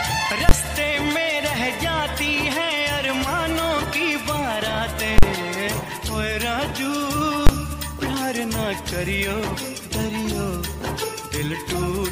रस्ते में रह जाती हैं अरमानों की बारातें राजू प्यार ना करियो करियो दिल टूट